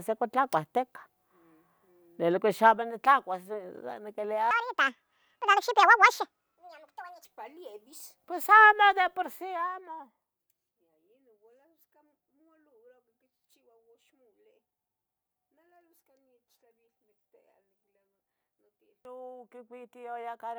tlacuahticah. Quilviah xamo nitlacuas, sa niquilvia horita. Onicxipeua uauaxin. Amo ictova nechpalievis. Amo, de por sí amo. ¿Oquicuitaya